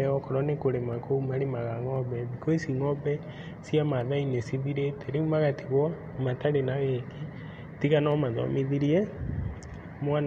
okorwo nĩkũrĩma kũu marĩmaga ng'ombe, thikũ ici ng'ombe cia mathai nĩcithirĩte rĩu magatigwo matarĩ na ng'ombe tiga nomathomithirie mwana